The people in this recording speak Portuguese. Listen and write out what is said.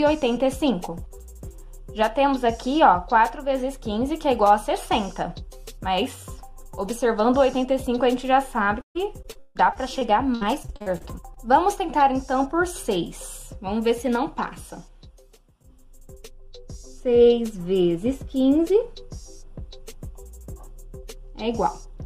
85? Já temos aqui, ó, 4 vezes 15, que é igual a 60. Mas, observando o 85, a gente já sabe que dá para chegar mais perto. Vamos tentar então por 6. Vamos ver se não passa. 6 vezes 15 é igual.